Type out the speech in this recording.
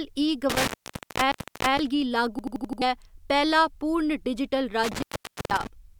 ई पैह्‌‌ल गी लागू करियै पैह्‌‌ला पूर्ण डिजिटल